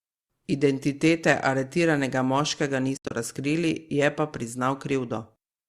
Identitete aretiranega moškega niso razkrili, je pa priznal krivdo.